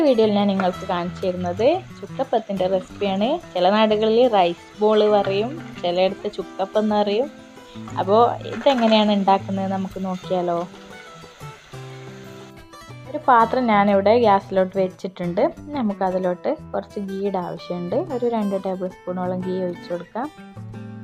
വീഡിയോയിൽ ഞാൻ നിങ്ങൾക്ക് കാണിച്ചു തരുന്നത് ചുക്കപ്പത്തിൻ്റെ റെസിപ്പിയാണ് ചില നാടുകളിൽ റൈസ് ബോൾ പറയും ചിലയിടത്ത് ചുക്കപ്പെന്ന് എന്ന് പറയും അപ്പോൾ ഇതെങ്ങനെയാണ് ഉണ്ടാക്കുന്നത് നമുക്ക് നോക്കിയാലോ ഒരു പാത്രം ഞാനിവിടെ ഗ്യാസിലോട്ട് വെച്ചിട്ടുണ്ട് നമുക്കതിലോട്ട് കുറച്ച് ഗീയുടെ ആവശ്യമുണ്ട് ഒരു രണ്ട് ടേബിൾ സ്പൂണോളം ഗീ ഒഴിച്ചു കൊടുക്കാം